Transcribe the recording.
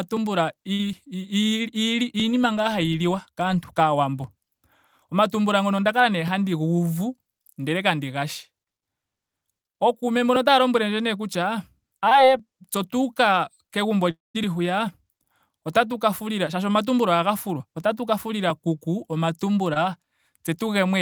omatumbula ii- ii- ii iinima ngaa hayi liwa kaantu kaawambo omatumbula ngono onda kala nee handi ga uvu ndele kandi ga shi. Ookuume mbono otaa lombwelendje nee kutya aaye tse otwa uka kegumbo lili hwiya otatu ka fulila. molwaashoka omatumbula ohaga fulwa. otatu ka fulila kuku omatumbula tse tuge